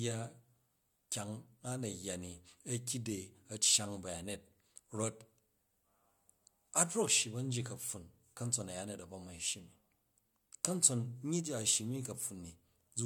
yya kyang a na yya ni a̱ kide a̱ aya̱ng ba̱ya̱nyet rot a drok u̱ shyi nji kaptun ka̱tson aya̱nyil a̱ bvo ma̱ shyi mi, kamtson nyyi ji a shyi mi kapfun ni zi